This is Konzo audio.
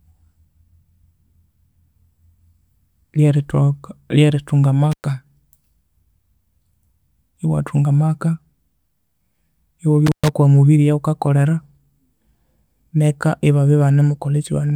ryerithoka ryerithunga amaka, ewathunga amaka ewabya okwa, okwa mubiri eyaghukakolhera neka ebabya ebanimukukolhaki ebanemukolha